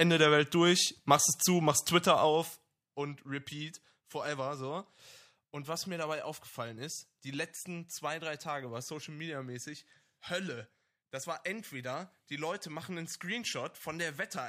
Ende der Welt durch, machst es zu, machst Twitter auf und repeat forever so. Und was mir dabei aufgefallen ist, die letzten zwei, drei Tage war Social Media mäßig Hölle. Das war entweder, die Leute machen einen Screenshot von der Wetter-App